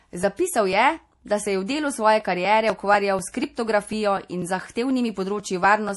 Zapisal je, da se je v delu svoje kariere ukvarjal s kriptografijo in z zahtevnimi področji varnosti